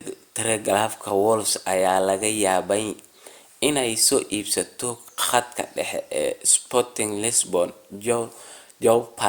(Telegraph) Wolves ayaa laga yaabaa inay soo iibsato khadka dhexe ee Sporting Lisbon Joao